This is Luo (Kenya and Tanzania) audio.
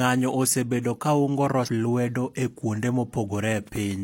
Ng'anyo osebedo kaungo lwedo e kuonde mopogore e piny.